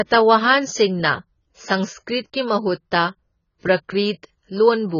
ꯁꯇꯋꯥꯍꯥꯟꯁꯤꯡꯅ ꯁꯪꯁꯀ꯭ꯔꯤꯠꯀꯤ ꯃꯍꯨꯠꯇ ꯄ꯭ꯔꯀ꯭ꯔꯤꯠ ꯂꯣꯟꯕꯨ